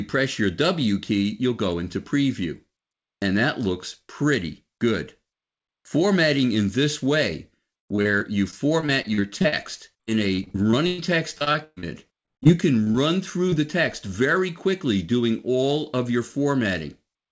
press your W key, you'll go into preview. And that looks pretty good. Formatting in this way where you format your text in a running text document, you can run through the text very quickly doing all of your formatting.